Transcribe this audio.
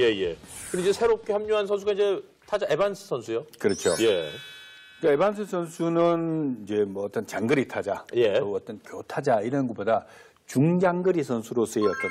예, 예. 그리고 이제 새롭게 합류한 선수가 이제 타자 에반스 선수요. 그렇죠. 예. 그러니까 에반스 선수는 이제 뭐 어떤 장거리 타자, 예. 또 어떤 교타자 이런 것보다 중장거리 선수로서의 어떤